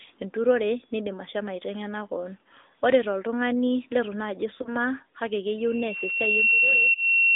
enturore nindim ashomo aiteng'ena koon. Ore toltung'ani leitu naji eisuma kake neyou neas esia enturore